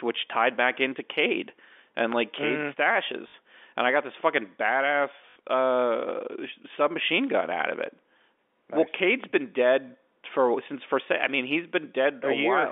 which tied back into Cayde and like Cayde mm. stashes, and I got this fucking badass uh, submachine gun out of it. Nice. Well, Cayde's been dead for since for say I mean he's been dead a, a while.